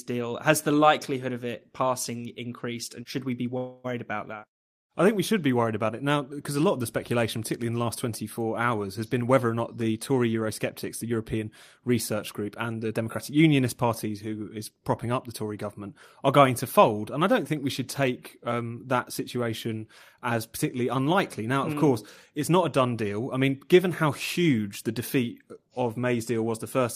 deal? Has the likelihood of it passing increased, and should we be worried about that? I think we should be worried about it now because a lot of the speculation, particularly in the last 24 hours, has been whether or not the Tory Eurosceptics, the European Research Group, and the Democratic Unionist parties, who is propping up the Tory government, are going to fold. And I don't think we should take um, that situation as particularly unlikely. Now, of mm. course, it's not a done deal. I mean, given how huge the defeat of May's deal was the first